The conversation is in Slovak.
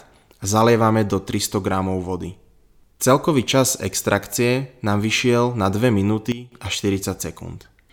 zalievame do 300 g vody. Celkový čas extrakcie nám vyšiel na 2 minúty a 40 sekúnd.